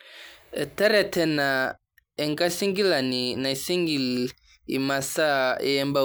teretena enkasingilani nasingil imasaa oombaoi